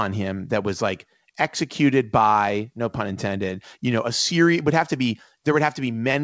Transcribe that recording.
on him that was like executed by no pun intended you know a series would have to be there would have to be many